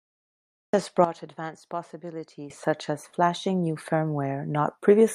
has brought advanced possibilities such as flashing new firmware, not previously